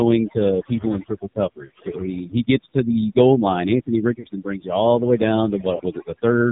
throwing to people in triple coverage. He he gets to the goal line. Anthony Richardson brings you all the way down to what was it, the third